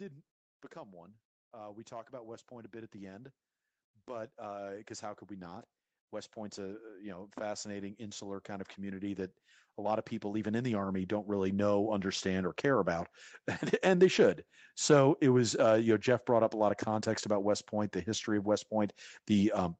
didn't become one. Uh, we talk about West Point a bit at the end, but because uh, how could we not? West Point's a you know fascinating insular kind of community that a lot of people, even in the army, don't really know, understand, or care about, and they should. So it was uh, you know Jeff brought up a lot of context about West Point, the history of West Point, the um,